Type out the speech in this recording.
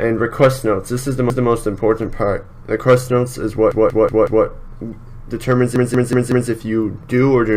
And request notes. This is the most important part. The request notes is what determines if you do or do